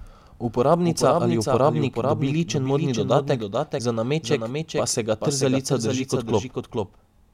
Uporabnica ali uporabnik dobi ličen modni dodatek, za nameček pa se ga trzalica drži kot klop.